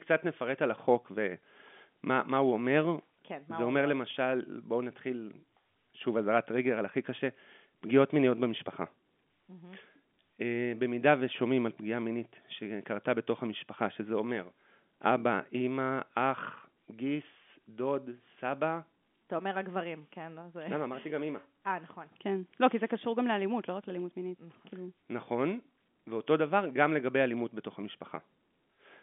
קצת נפרט על החוק ומה הוא אומר, כן, זה אומר אומר למשל, בואו נתחיל, שוב אזהרת טריגר על הכי קשה, פגיעות מיניות במשפחה. Mm-hmm. Uh, במידה ושומעים על פגיעה מינית שקרתה בתוך המשפחה, שזה אומר אבא, אימא, אח, גיס, דוד, סבא. אתה אומר הגברים, כן. לא, זה... לא, אמרתי גם אימא. אה, נכון. כן. לא, כי זה קשור גם לאלימות, לא רק לאלימות מינית. נכון. כאילו. נכון ואותו דבר גם לגבי אלימות בתוך המשפחה.